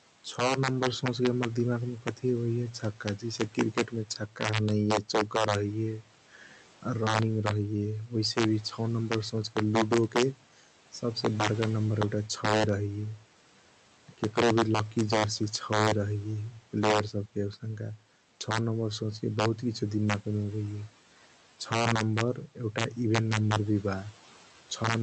सओ नंबर सोच के हाम्रा दिमाग मे कथी आबिया सका जैसे क्रिकेट मे सका हानैय चौका रहैया आ रनिंग रहैया । ऑइसे वी सओ नंबर सोच के लूडो के सब से बरका नंबर एउटा सओ रहैया केकारों वी लकी जर्सी सओ रहिया । प्लेयर सब के आउसाँका सओ नंबर सोच के बहुत किसियों दिमाग मे आबाइया सओ नंबर एउटा ईविन नंबर वी बा ।